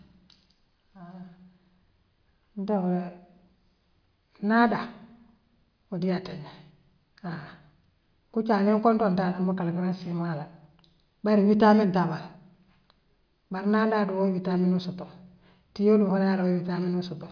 haa nte woolee naada woo diyaata n'naa haa kucaa niŋ kontoŋ ta'al mbuka lafi ŋaa siimaŋ la bare witaamine ta'abala bare naada dum woo yee witaaminoo soto tiyoo dum fanaŋ ayee witaaminoo soto